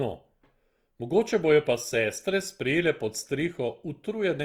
No, mogoče bojo pa sestre sprejele pod streho utrujenega